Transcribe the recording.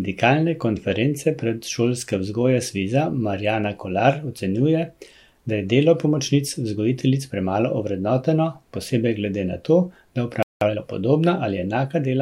sindikalne konference predšolske vzgoje Sviza Marjana Kolar ocenjuje, da je delo pomočnic vzgojiteljic premalo ovrednoteno, posebej glede na to, da opravljajo podobna ali enaka dela